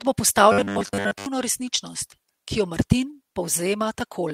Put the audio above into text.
postavljeno v alternativno resničnost, ki jo Martin povzema takole.